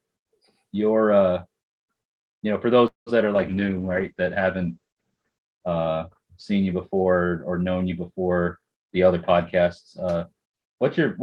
your, uh, you know, for those that are like new, right, that haven't uh, seen you before or known you before the other podcasts, uh, what's your